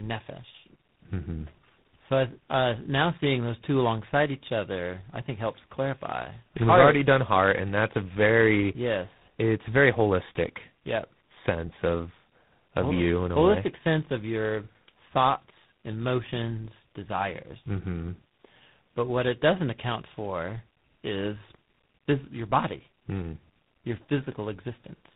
nephesh. Mm-hmm. So uh, now seeing those two alongside each other, I think helps clarify. And heart, we've already done heart, and that's a very yes, it's a very holistic yep. sense of of Hol- you in a holistic way. sense of your thoughts, emotions, desires. Mm-hmm. But what it doesn't account for is this your body, mm. your physical existence,